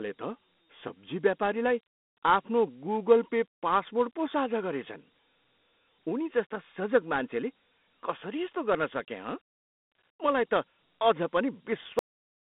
त सब्जी व्यापारीलाई आफ्नो गुगल पे पासर्ड पो साझा गरेछन्। उनीजस्ता सजग मान्छेले कसरी यस्तो गर्न सके, हँ? मलाई त अझ पनि विश्वास लागेको